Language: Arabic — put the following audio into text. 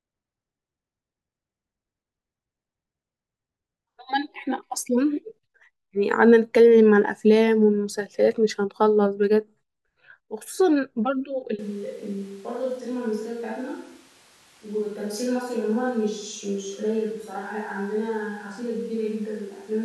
طبعا احنا اصلا يعني قعدنا نتكلم عن الافلام والمسلسلات مش هنخلص بجد وخصوصا برضو ال... ال... برضو السينما المصريه بتاعتنا والتمثيل المصري عموما مش مش قليل بصراحه لا عندنا حصيله كبيره جدا من الافلام